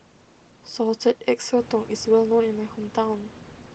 Salted Egg Sotong is well known in my hometown